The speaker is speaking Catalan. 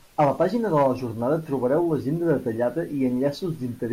A la pàgina de la jornada trobareu l'agenda detallada i enllaços d'interès